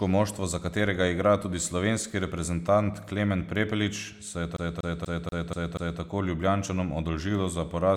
moštvo, za katerega igra tudi slovenski reprezentant Klemen Prepelič, se je tako Ljubljančanom oddolžilo za poraz